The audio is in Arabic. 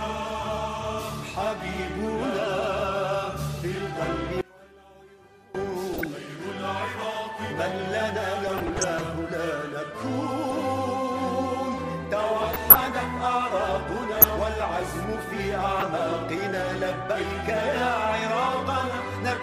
حبيبنا في القلب والعيون من لنا لولاه لا نكون توحدت أعراقنا والعزم في أعماقنا لبيك يا عراقنا